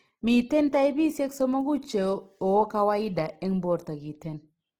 Miten taipisiek somoku cheo kawaida eng' borto kiten